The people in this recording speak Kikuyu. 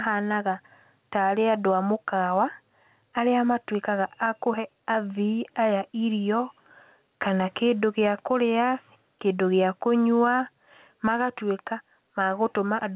mahanaga, tarĩ andũ a mũkawa, arĩa matwĩkaga andũ a kũhe athii aya irio, kana kĩndũ gĩa kũrĩa, kĩndũ gĩa kũnyua, magatwĩka a gũtũma andũ